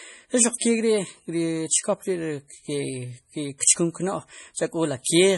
i xuq kek'ri' ri chkop ri, ri kchkun kno'j sicha'k'oli keej,